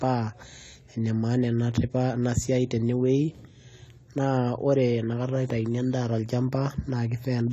paa ene maana ena siai tenewueji naa ore enakata itaini endaa tolchamba naa kifaa